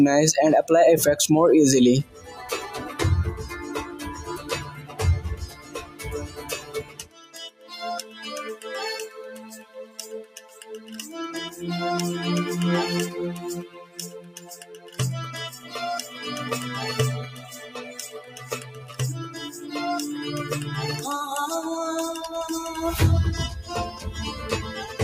organized and apply effects more easily.